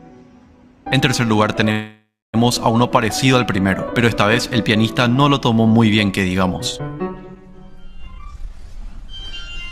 En tercer lugar tenemos a uno parecido al primero, pero esta vez el pianista no lo tomó muy bien que digamos.